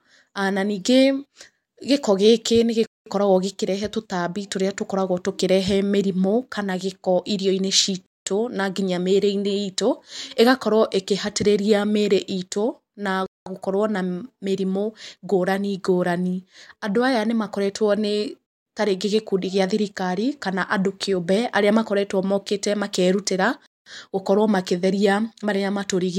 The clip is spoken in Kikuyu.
Na ningĩ gĩko gĩkĩ nĩ gĩkoragwo gĩkĩrehe tũtambi tũrĩa tũkoragwo tũkĩrehe mĩrimũ, kana gĩko irio-inĩ ciitũ, na nginya mĩĩrĩ-inĩ iitũ, ĩgakorwo ĩkĩhatĩrĩria mĩĩrĩ iitũ, na gũkorwo na mĩrimũ ngũrani ngũrani. Andũ aya nĩ makoretwo nĩ ta rĩngĩ gĩkundi gĩa thirikari, kana andũ kĩũmbe arĩa makoretwo mokĩte makĩrutĩra, gũkorwo makĩtheria marĩa